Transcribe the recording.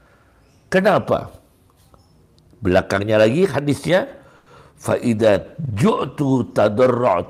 Kenapa? Belakangnya lagi hadisnya faida ju'tu tadarra'tu